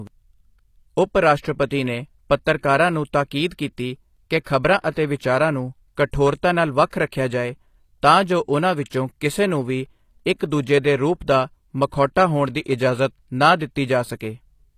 ਉਪ ਰਾਸ਼ਟਰਪਤੀ ਨੇ ਪੱਤਰਕਾਰਾਂ ਨੂੰ ਤਾਕੀਦ ਕੀਤੀ ਕਿ ਖ਼ਬਰਾਂ ਅਤੇ ਵਿਚਾਰਾਂ ਨੂੰ ਕਠੋਰਤਾ ਨਾਲ ਵੱਖ ਰੱਖਿਆ ਜਾਏ ਤਾਂ ਜੋ ਉਨ੍ਹਾਂ ਵਿੱਚੋਂ ਕਿਸੇ ਨੂੰ ਵੀ ਇੱਕ ਦੂਜੇ ਦੇ ਰੂਪ ਦਾ ਮਖੌਟਾ ਹੋਣ ਦੀ ਇਜਾਜ਼ਤ ਨਾ ਦਿੱਤੀ ਜਾ ਸਕੇ।